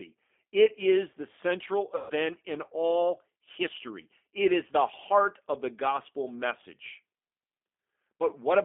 it is the central event in all history. It is the heart of the gospel message. But what